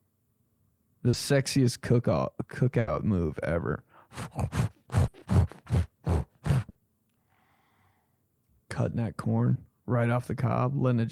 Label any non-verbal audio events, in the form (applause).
The sexiest cookout, cookout move ever. (laughs) cutting that corn right off the cob, letting it